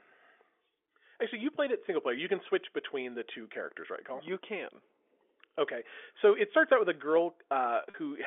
Actually, you played it single player. You can switch between the two characters, right, Colin? You can. Okay, so it starts out with a girl uh, who